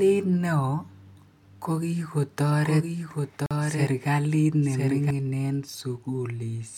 neo kokikotoret sugulisiek